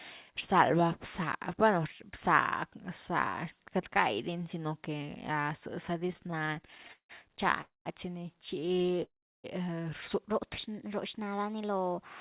rzal va bza, bueno, bza-bza queity gai dini, sino que zë sadis nany chad sini chi rut-rut xnana ni lo-lo gétz chi-chi